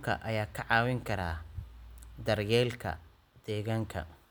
ayaa kaa caawin kara daryeelka deegaanka.